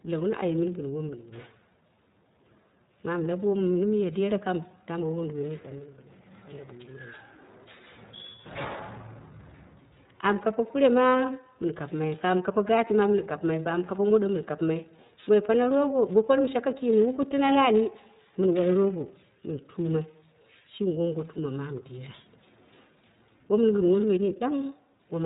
bɨla wun aye muni gɨ wonam mɨn yimai. Mamu la booma mɨni miya dera kam da woi wunduwoi nini ɗang mɨn binau, ɓale bɨla mɨn yew amu kape kure ma, mɨn kapɨma ba, mu kape gati ma, mɨn kapima ba mɨ kape moɗo ma mɨn kapimai. Moi pane rogo bo pormi shan ka kiim mukuttin la ali, mɨn wai rogo mɨn tumai shimi wom botuma mamu dera. Woi mɨn gɨn wunduwoi mini danghu wom